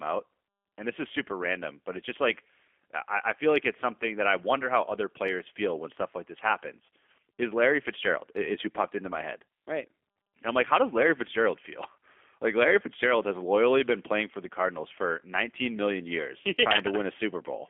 out, and this is super random, but it's just like I feel like it's something that I wonder how other players feel when stuff like this happens is Larry Fitzgerald is who popped into my head. Right. And I'm like, how does Larry Fitzgerald feel? Like Larry Fitzgerald has loyally been playing for the Cardinals for 19 million years, yeah. trying to win a Super Bowl,